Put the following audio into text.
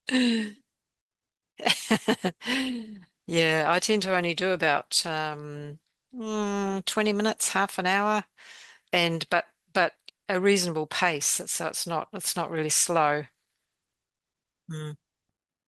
Yeah, I tend to only do about um, mm, 20 minutes, half an hour, and but but a reasonable pace, so it's not it's not really slow. Mm.